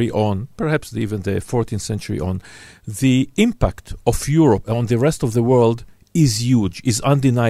on, perhaps even the 14th century on, the impact of Europe on the rest of the world is huge, is undeniable.